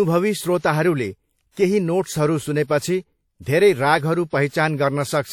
अनुभवी श्रोताहरूले केही नोट्सहरू सुनेपछि धेरै रागहरू पहिचान गर्न सक्छन्।